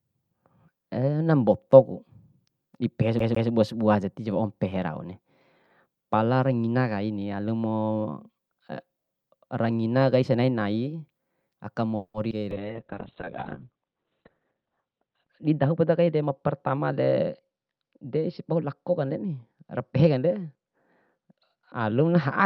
na mbotoku dipehe sabua sabua jani, tijawau pehe rauni. Palara ngina kaini rangina kai senai nai aka mure kai aka rasaka. Didahu poda kaide ma pertamade de isi pahu lako kanden, rapehe kanden, alum naha'a si